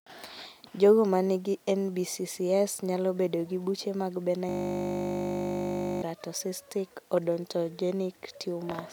Jogo manigi NBCCS nyalo bedo gi buche mag benign keratocystic odontogenic tumors.